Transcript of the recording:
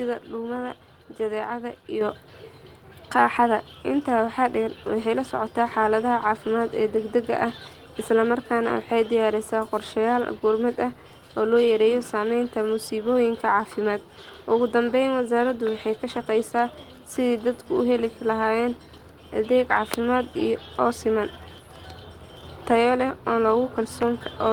sidha dubaha jadhecadha iyo qahadha inta waxa der waxey lasocota xaladhaha cafimad ee dagdaga ahh islamarkasna waxey diyarisa qorshayal gurmad ahh oo loyareyo sameynta musiboyinka cafimad, ugudanbeyn wazarada waxey kashaqeysa sidhey dadka uheli lahayen adheg cafimad oo siman, tayo leh ona